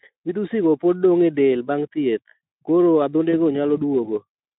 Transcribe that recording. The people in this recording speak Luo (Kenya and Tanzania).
Midhusi go pod dong' e del bang' thieth, koro adhondego nyalo duogo.